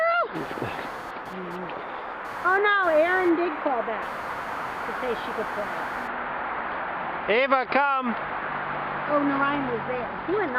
girl. Oh no, Aaron did call back to say she could play. Ava, come. Oh, Narayan was there. He went